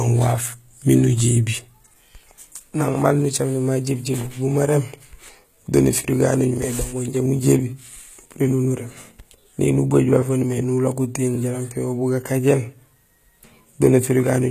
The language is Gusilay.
waaf miin ujébi; nang maal nucaméné ma jébijébi bumaréén; do néfitgo yayu nuñumé ébang mo inja mujébi nupurénul nuréé. Néni ubajul waaf waan numimé éni ulako tiyééŋ jaraam piyo wo bugakajéén; do néfrigo yayu